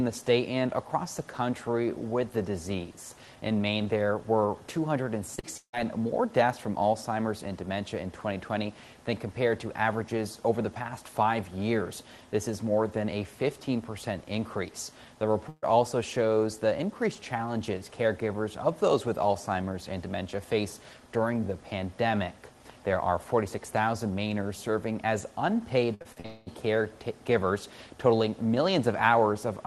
the state and across the country with the disease. In Maine, there were 269 more deaths from Alzheimer's and dementia in 2020 than compared to averages over the past five years. This is more than a 15% increase. The report also shows the increased challenges caregivers of those with Alzheimer's and dementia face during the pandemic. There are 46,000 Mainers serving as unpaid family caregivers, totaling millions of hours of